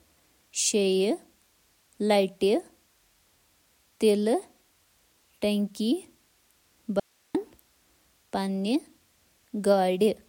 ییٚمیُک قۭمت کم از